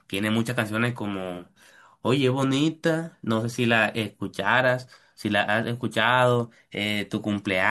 tiene muchas canciones como Oye Bonita, no sé si la escucharas, si la has escuchado, eh, Tu cumpleaños,